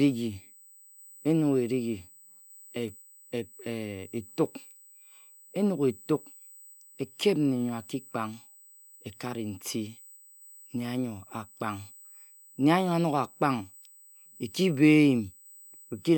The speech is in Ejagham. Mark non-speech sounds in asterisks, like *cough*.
erighi. Enog erighi, *hesitation* e-e etuk. Enog-etu, ekep nne nyo aki-kpang, ekare nti, nne anyo akpang. Nne-anyo anog akpang, eki bhe eyim. Eki